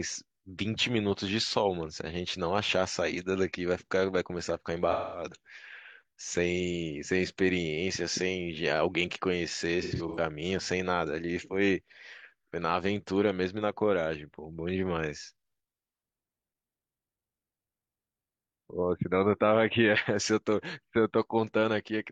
mais 20 minutos de sol, mano. Se a gente não achar a saída daqui, vai ficar, vai começar a ficar embaçado sem, sem experiência, sem já alguém que conhecesse o caminho, sem nada. Ali foi, foi na aventura mesmo e na coragem, pô, bom demais. Pô, senão eu não tava aqui. Se eu tô, se eu tô contando aqui, é que